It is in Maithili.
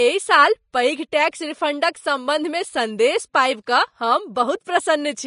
एहि साल पैघ टैक्स रिफंडक सम्बन्धमे सन्देश पाबि कऽ हम बहुत प्रसन्न